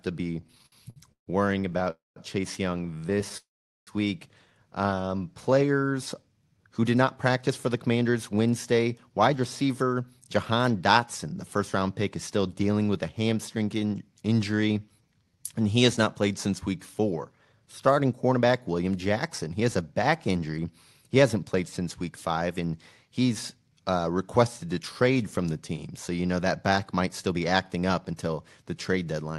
to be worrying about Chase Young this week. Um, players who did not practice for the Commanders Wednesday. Wide receiver Jahan Dotson, the first round pick, is still dealing with a hamstring in- injury, and he has not played since week four. Starting cornerback William Jackson, he has a back injury. He hasn't played since week five, and he's uh, requested to trade from the team. So, you know, that back might still be acting up until the trade deadline